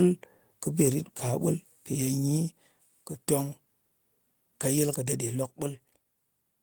kɨ bi ye ritka ɓul. Mpì ye nyi kɨ tong ka yɨl kɨ daɗe lok ɓul.